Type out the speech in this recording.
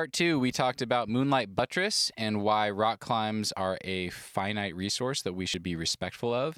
two, we talked about Moonlight Buttress and why rock climbs are a finite resource that we should be respectful of